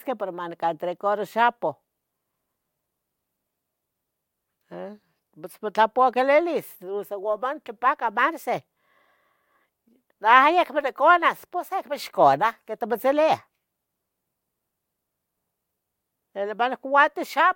pero manicantregaro xapoh eh, mitzmotlapuaquelelis dusa uan muntlapaca Mare, quetemotzeleh. Uan nihcuauanti xapuh